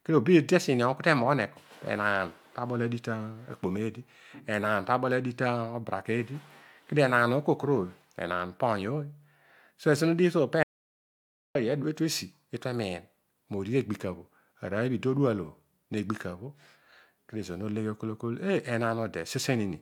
ko obo bho iditesiini omo temoghon eko penaan nrobol odigh tekpom eedi. Enaan tabol adigh to baraka eedi kedio enaan o kokoroiy enaan obho oiy ooy. roiy etu esi emiin eghika bho ezina odual oi nongbika bho kezoor no leghe no kol oh enaan ode siseiy ni